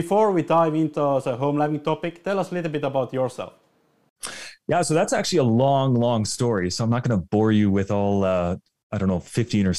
Before we dive into the home living topic, tell us a little bit about yourself. Yeah, so that's actually a long, long story. So I'm not going to bore you with all, uh, I don't know, 15 or